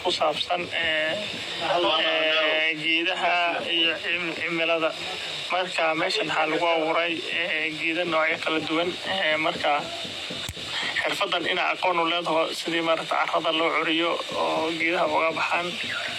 kusabsan gedeha iyo cimilada. Meshan waxa lagu abure geda kala duwan. Xirfadan in aqon uledehe sida carada lucuriyo oo gedaha ogabaxan,